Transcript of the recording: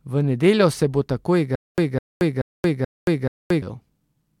V nedeljo se bo tako igralo